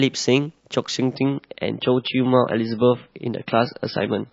Lip Seng Chng Seok Tin and Choy Su Moi Elizabeth in the class assignment